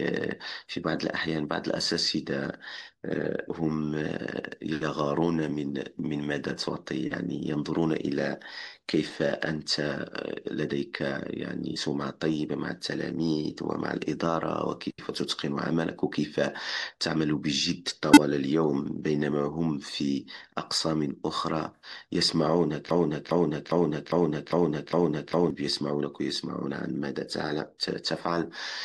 آه، في بعض الأحيان بعض الأساتذة آه، هم آه، يغارون من من ماذا تعطي يعني ينظرون إلى كيف أنت آه، لديك يعني سمعة طيبة مع التلاميذ ومع الإدارة وكيف تتقن عملك وكيف تعمل بجد طوال اليوم بينما هم في أقسام أخرى يسمعونك يسمعونك ويسمعون عن ماذا تعل- ت- تفعل